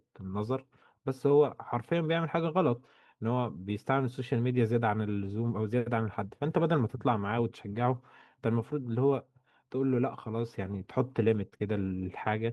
النظر بس هو حرفيا بيعمل حاجة غلط ان هو بيستعمل السوشيال ميديا زيادة عن اللزوم او زيادة عن الحد فانت بدل ما تطلع معاه وتشجعه انت المفروض اللي هو تقول له لا خلاص يعني تحط ليميت كده للحاجة